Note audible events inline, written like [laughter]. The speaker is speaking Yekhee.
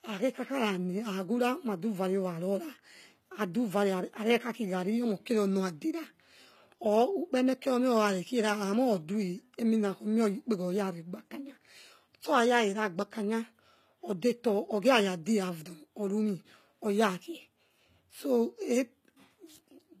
hakakhe kha khara ne awura aduvare oma arora aduvare arekhaki garri iyoma or kerionora dera or ukpere nekeriome orarekiera amie ordu omioya ikpegoro oyara gba kanya sora rekhagba kanya odetor orare du half done arumi arakie so eh. [hesitation]